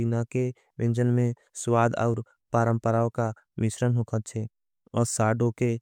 के विन्जन में स्वाद और परमपराव का मिश्रण होगत है। असाडो के